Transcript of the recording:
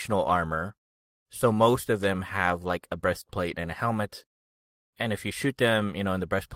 armor. So most of them have like a breastplate and a helmet. And if you shoot them, you know, in the breastplate